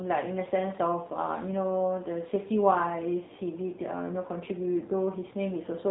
like in a sense of uh you know the safety wise he did uh know contribute though his name is also